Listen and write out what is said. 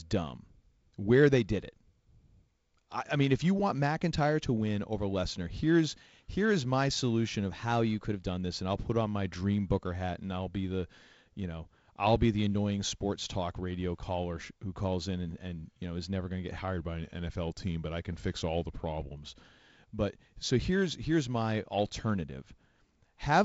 dumb where they did it I, I mean, if you want McIntyre to win over Lesnar, here's here is my solution of how you could have done this, and I'll put on my dream Booker hat, and I'll be the, you know, I'll be the annoying sports talk radio caller who calls in and, and you know is never going to get hired by an NFL team, but I can fix all the problems. But so here's here's my alternative: have